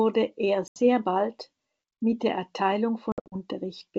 wurde er sehr bald mit der Erteilung von Unterricht